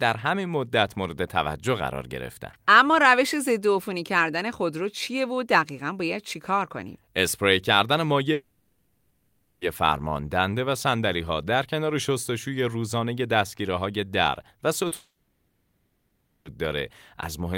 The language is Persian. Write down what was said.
در همین مدت مورد توجه قرار گرفتن اما روش ضد عفونی کردن خودرو چیه و دقیقا باید چیکار کنیم اسپری کردن مایع روی فرمان دنده و صندلی ها در کنار شستشوی روزانه دستگیره های در و سطوحی وجود داره از